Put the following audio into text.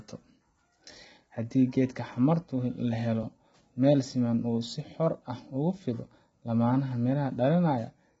Haddii geedka xamardu helo meel siman oo uu si xor ah ugu fido, laamaha miraha dhalinaya